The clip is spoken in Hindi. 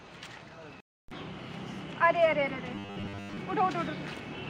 अरे अरे अरे उठो उठो उठो